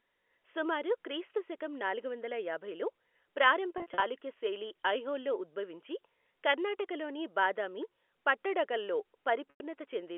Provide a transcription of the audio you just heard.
సుమారు క్రీస్తు శకం నాలుగు వందల యాభైలో, ప్రారంభ చాళుక్య శైలి ఐహోళ్లో ఉద్భవించి, కర్ణాటకలోని బాదామి, పట్టడకల్లో పరిపూర్ణత చెందింది.